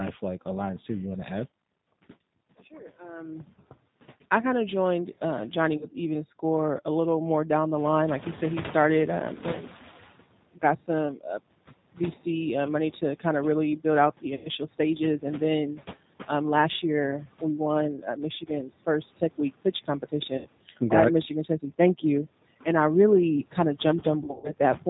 life like aligns too. You want to add? Uh, sure. Um, I kind of joined uh, Johnnie with EvenScore a little more down the line. Like he said, he started um, in got some uh, VC uh, money to kind of really build out the initial stages. And then um, last year we won uh, Michigan's first Tech Week pitch competition Congrats. at Michigan Tech Week. Thank you. And I really kind of jumped on board at that